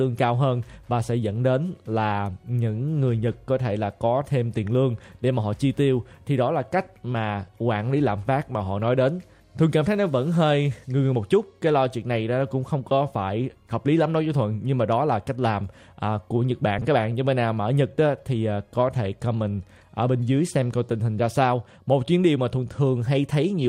lương cao hơn và sẽ dẫn đến là những người Nhật có thể là có thêm tiền lương để mà họ chi tiêu thì đó là cách mà quản lý lạm phát mà họ nói đến thường cảm thấy nó vẫn hơi ngư một chút cái lo chuyện này nó cũng không có phải hợp lý lắm đối với thuận nhưng mà đó là cách làm à, của nhật bản các bạn những bên nào mà ở nhật đó, thì à, có thể comment ở bên dưới xem coi tình hình ra sao một chuyến điều mà thường thường hay thấy nhiều